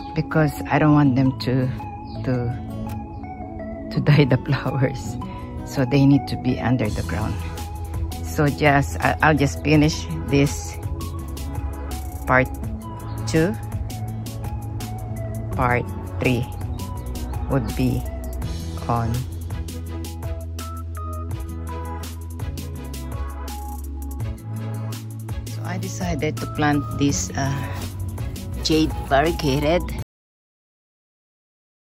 because I don't want them to to to die the flowers so they need to be under the ground so just I'll just finish this part 2 part 3 would be on so I decided to plant this uh, jade variegated